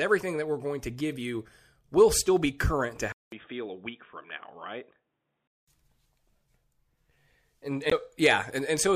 everything that we're going to give you will still be current to how we feel a week from now, right? And, and so yeah and, and so